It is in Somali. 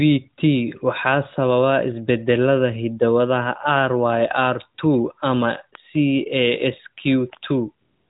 waxaa sababa isbeddellada hidda-wadaha RYR two ama CASQ two.